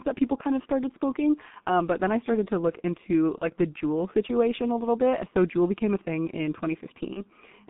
that people kind of started smoking. Um, but then I started to look into like the Juul situation a little bit. So Juul became a thing in 2015,